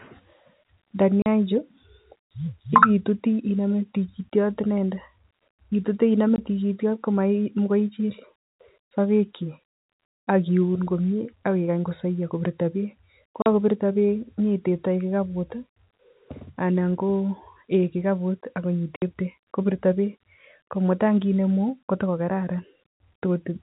dania ichu ituti iname tigityot inendet ituti inamen tigityot inendet ituti inamen tikityot komakoichil sake chik akiun komie akikany kosaiyo kobirto bek AK kokakobirto bek ,kokakobirto bek inyoi itembtoi kikabutanan ko kikabut ak kotembto bek si ninemuu kokararan kotembto